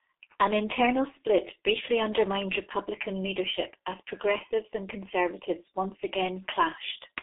An internal split briefly undermined Republican leadership, as progressives and conservatives once again clashed.